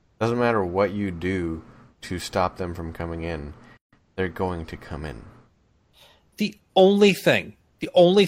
Doesn't matter what you do to stop them from coming in, they're going to come in. The only thing, the only